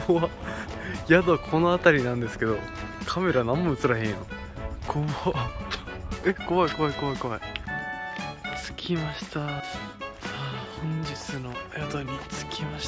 怖っ宿はこの辺りなんですけどカメラ何も映らへんよ怖え怖い怖い怖い怖い着きました本日の宿に着きまし